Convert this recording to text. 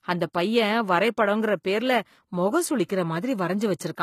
அந்தப் பையன் வரை படம்கிற பேர்ல முகம் சுளிக்கிற மாதிரி வரைஞ்சு வச்சிருக்கான்